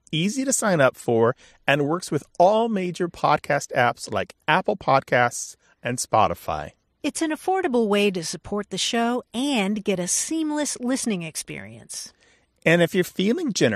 easy to sign up for, and works with all major podcast apps like Apple Podcasts and Spotify. It's an affordable way to support the show and get a seamless listening experience. And if you're feeling